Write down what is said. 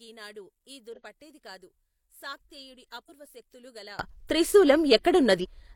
నీకీనాడు, యీ పట్టేదికాదు, శాక్తేయుడి అప్పూర్వశక్తులు గల, త్రిశూలం ఎక్కడున్నదీ,